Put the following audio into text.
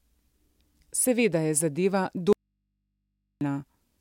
Seveda je zadeva